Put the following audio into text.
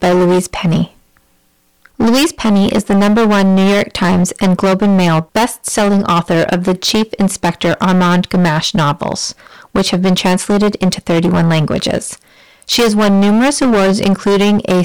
by Louise Penny. Louise Penny is the number one New York Times and Globe and Mail best selling author of the Chief Inspector Armand Gamache novels, which have been translated into 31 languages. She has won numerous awards, including a